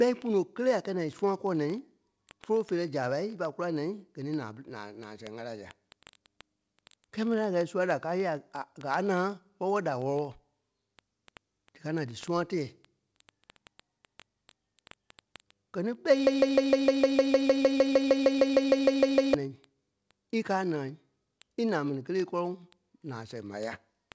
ɓɛ́i í kpono kélee a kɛ naai í sũa kɔɔ naai fólo feerɛ zaaɓai ífa kúla naai gɛ̀ ní ǹaa- ǹaa- ǹaa sɛŋ ká tí a yá. Kɛ́ɛ ḿve láa ní a gɛ́ɛ sua da káa yâi a- gáa naa wɔ́lɔ wɔlɔ da wɔlɔ wɔlɔ. Gɛ̀ ní ɓɛ́i nai, íkaa nai, í ǹaa mɛni kélee kɔ́lɔŋ ǹaa sɛŋ ɓa yá.